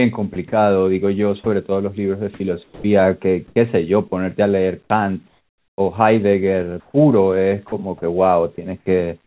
complicado, digo yo, sobre todo los libros de filosofía, que, qué sé yo, ponerte a leer Kant o Heidegger puro es como que, wow, tienes que